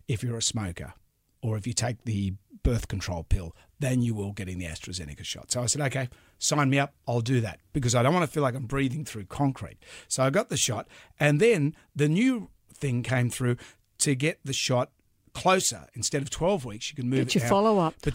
if you're a smoker or if you take the birth control pill than you will getting the AstraZeneca shot. So I said, okay, sign me up. I'll do that because I don't want to feel like I'm breathing through concrete. So I got the shot. And then the new thing came through to get the shot closer. Instead of 12 weeks, you can move Get your follow up